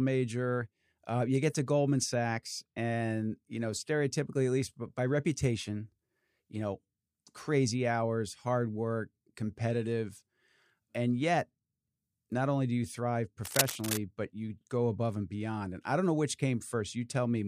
major. Uh, you get to Goldman Sachs, and you know stereotypically, at least by reputation, you know crazy hours, hard work, competitive, and yet not only do you thrive professionally, but you go above and beyond. And I don't know which came first. You tell me